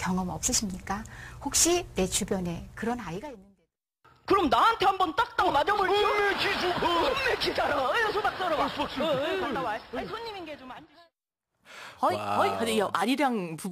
경험 없으십니까? 혹시 내 주변에 그런 아이가 있는데 그럼 나한테 한번 딱딱 맞아볼까? 음메 기죽어! 음메 기잖아! 어서 막 썰어봐! 어, 갔다 어, 어, 와. 음. 손님인 게 좀 안... 허이 허이 근데 여 아리랑